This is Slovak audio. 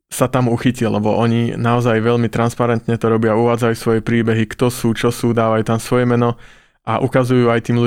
sa tam uchytil, lebo oni naozaj veľmi transparentne to robia, uvádzajú svoje príbehy, kto sú, čo sú, dávajú tam svoje meno a ukazujú aj tým